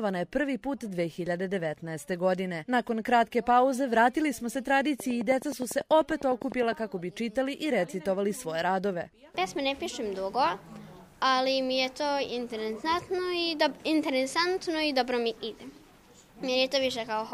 je prvi put 2019. godine. Nakon kratke pauze vratili smo se tradiciji i deca su se opet okupila kako bi čitali i recitovali svoje radove. Pesme ne pišem dugo, ali mi je to interesantno i, do, interesantno i dobro mi ide. Jer je to više kao